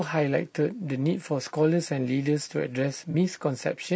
highlighted the need for scholars and leaders to address misconceptions